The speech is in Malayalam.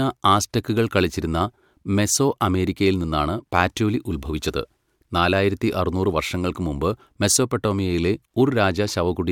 ആസ്ടെക്കുകൾ കളിച്ചിരുന്ന മെസോഅമേരിക്കയിൽ നിന്നാണ് പാറ്റോലി ഉത്ഭവിച്ചത്, നാലായിരത്തി അറുന്നൂറ് വർഷങ്ങൾക്ക് മുമ്പ് മെസൊപ്പൊട്ടേമിയയിലെ ഉർ രാജ ശവകുടീരത്തിൽ